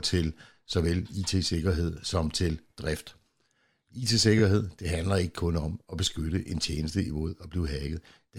til såvel IT-sikkerhed som til drift. IT-sikkerhed, det handler ikke kun om at beskytte en tjeneste imod at blive hacket. Det